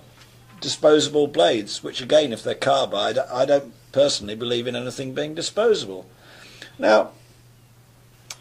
disposable blades, which again, if they're carbide, I don't personally believe in anything being disposable. Now,